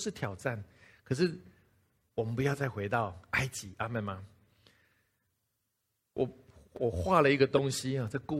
是挑战。可是我们不要再回到埃及，阿门吗？我我画了一个东西啊，这顾